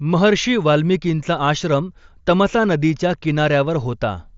महर्षी वाल्मिकींचा आश्रम तमसा नदीच्या किनार्यावर होता.